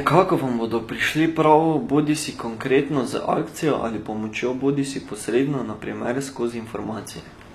Nekako vam bodo prišli prav bodisi konkretno z akcijo ali pomočjo bodisi posredno, na primer skozi informacije.